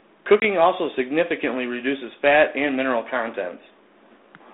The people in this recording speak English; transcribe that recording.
Cooking also significantly reduces fat and mineral contents.